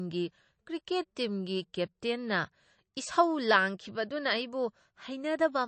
cricket ꯇꯤꯝꯒꯤ ꯀꯦꯞꯇꯦꯟꯅ ꯏꯁꯧ ꯂꯥꯡꯈꯤꯕ ꯑꯗꯨꯅ ꯑꯩꯕꯨ ꯍꯩꯅꯗꯕ